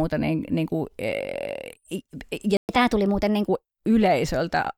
muuta, niin, niin kuin, e, e, e, ja tämä tuli muuten niin kuin yleisöltä,